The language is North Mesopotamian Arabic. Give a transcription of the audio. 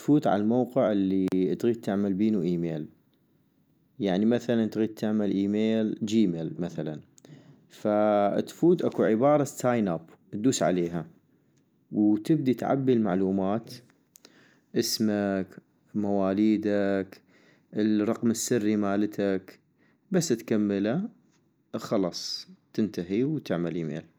تفوت عالموقع الي تغيد تعمل بينو ايميل - يعني مثلا تغيد تعمل ايميل جيميل مثلا ، تفوت اكو عبارة ساين اب ادوس عليها، وتبدي تعبي المعلومات ، اسمك مواعيدك الرقم السري مالتك - بس تكملا خلص تنتهي وتعمل ايميل